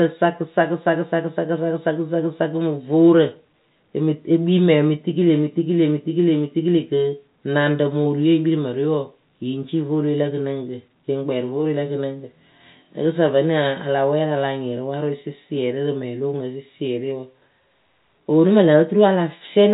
sakɨ sakɨ, sakɨ, sakɨ, sakɨ sakɨ, sakɨ sakɨ, sakɨ mɨ voorǝ e mɨ, e kpii mɛŋ e mɨ tikili e mɨ tikili, e mɨ tikili, e mɨ tikili kɨ, naŋɖǝ mɨ oruye yɨ kpii rɨ mǝrɨwe wɔɔ, yǝ ŋ ci voorɨwe lǝ kɨnɨŋkǝ, yɨ ŋ kpɛɛ rɨ voorɨwe lǝ kɨnɨŋkǝ. Rɨkɨsa vǝ́nɨŋ aa a la wɛɛ rɨ a la nyɩɩrɩ warɨwe sɨsiɛrɩ rɨ mɛŋwǝ lo oŋuŋkǝ sɨsiɛrɩ wɔɔ, wɨ ponu mɨ lǝ̈ oturu a la fɨɨ, sɩɛnɩ